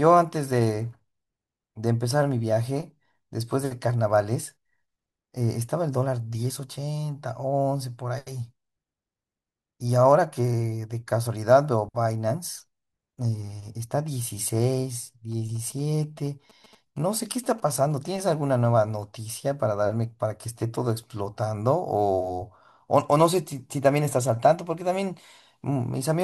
yo antes de, de empezar mi viaje, después de carnavales, eh, estaba el dólar diez ochenta once por ahí. Y ahora que de casualidad veo Binance, eh, está 16 diecisiete No sé qué está pasando. ¿Tienes alguna nueva noticia para darme para que esté todo explotando? O, o, o no sé si, si también estás al tanto, porque también mm, mis amigos